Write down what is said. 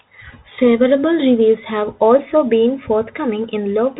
Favourable reviews have also been forthcoming in low